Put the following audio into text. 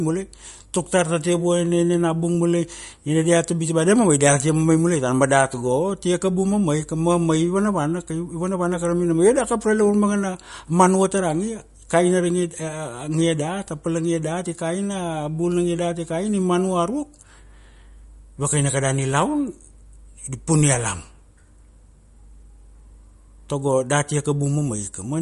mulai. tuk tar ta tia vana enena bung mulai ina da biti ba da mamai mulai io diata tia mamai mulai tana ma dat go tia kabu mamaika mamai i vanavanaka i vanavanaka ra minamai io da kap ra lavur mangana manua tara ngia i kaina ra ngia ngia daat a palangie dat i kaina a bul na ngie daat i kaina i manua ruk i wakaina kada nilaun di pun ia a lam. tago da tia kabu mamai ika ma